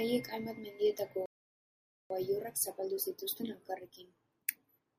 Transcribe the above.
anaiek hainbat mendietako gailurrak zapaldu zituzten elkarrekin.